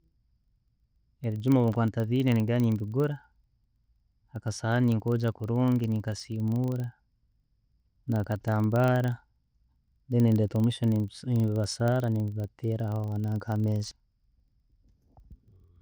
Ebijuma bwenkuba ntabine nengenda nembigura, akasahani nenkogya kurungi nekasimura nakatambara then ndeta omuyo ne- nembibasara nembatera aho ananka, ameza.